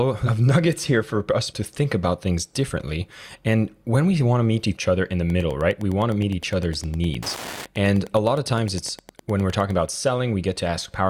lot of nuggets here for us to think about things differently. And when we want to meet each other in the middle, right? We want to meet each other's needs. And a lot of times it's when we're talking about selling, we get to ask powerful